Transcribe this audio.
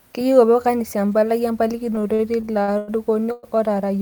Keyiu apa kanisa e mpalai empalikino te ilo airukoni otaarayioki